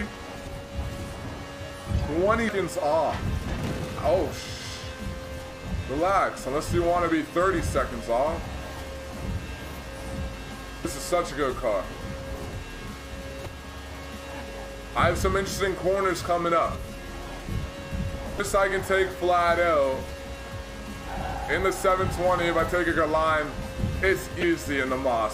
20 seconds off. Oh, shh. Relax, unless you want to be 30 seconds off. This is such a good car. I have some interesting corners coming up. This I can take flat out. In the 720, if I take a good line, it's easy in the Mosler.